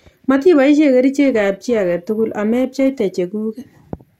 Matiboishe kerichekab chi age tugul amepcheite chekuket